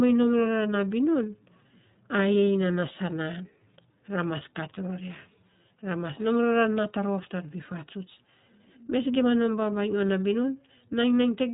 komainy nom rora na binun, ayei nan na sanaan ra mas kat ror ya ra mas rom a nat a rof tan fifatsuts. Mes gima nom babainy on na binun. Nainy nai